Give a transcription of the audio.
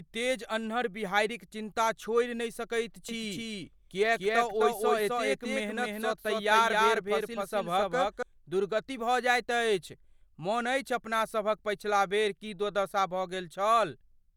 तेज अन्हर बिहाड़िक चिन्ता छोड़ि नहि सकैत छी किएकतँ ओहिसँ एतेक मेहनतसँ तैयार भेल फसिलसभक दुर्गति भऽ जाइत अछि। मन अछि अपना सभक पछिला बेर की दुर्दशा भऽ गेल छल?